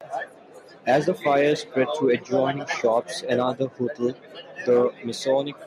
As the fire spread through adjoining shops another hotel, the Masonic